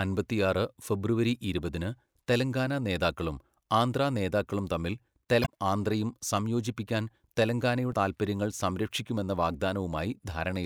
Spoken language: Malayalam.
അമ്പത്തിയാറ് ഫെബ്രുവരി ഇരുപതിന് തെലങ്കാന നേതാക്കളും ആന്ധ്രാ നേതാക്കളും തമ്മിൽ, ആന്ധ്രയും സംയോജിപ്പിക്കാൻ തെലങ്കാനയുടെ താൽപ്പര്യങ്ങൾ സംരക്ഷിക്കുമെന്ന വാഗ്ദാനവുമായി ധാരണയിലെത്തി.